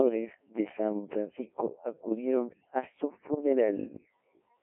de San Francisco acudieron a su funeral.